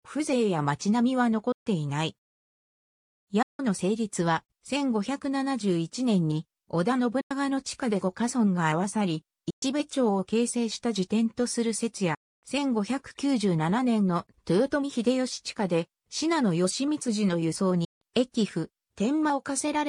風情や町並みは残ていない。宿の成立は1571年に織田信長の地下で五家村が合わさり、石部町を形成した時点とする説や、1597年の豊臣秀吉地下で、信濃義光寺の輸送に、駅府、天馬を課せら